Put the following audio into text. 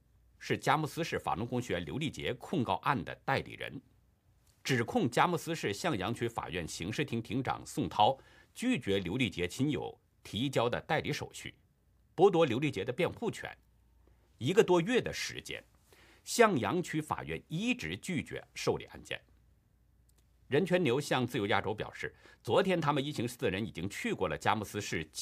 是佳木斯市法功学刘立杰控告案的代理人，指控佳木斯市向阳区法院刑事庭庭长宋涛拒绝刘立杰亲友提交的代理手续，剥夺刘立杰的辩护权。一个多月的时间，向阳区法院一直拒绝受理案件。任全牛向自由亚洲表示，昨天他们一行四人已经去过了佳木斯市